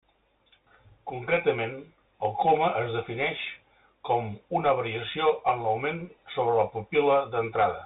Concretament, el coma es defineix com una variació en l'augment sobre la pupil·la d'entrada.